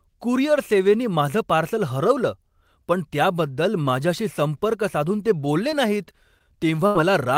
courier सेवेनी माझं parcel हरवलं पण त्याबद्दल माझ्याशी संपर्क साधून ते बोलले नाहीत तेव्हा मला राग